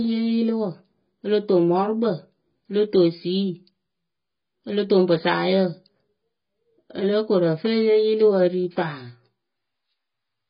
yee yɩlɩwǝ o lo toŋ mɔɔrʊkpǝ o lo toŋ esii. o lo toŋ pʊsaayǝ o lóo koru ǝ fɨ e yee yɩlɩwǝ e ri faa.